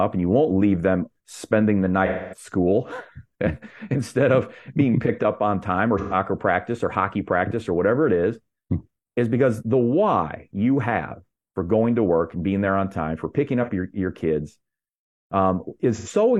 up, and you won't leave them spending the night school instead of being picked up on time or soccer practice or hockey practice or whatever it is, hmm. is because the why you have for going to work and being there on time, for picking up your, your kids, um, is so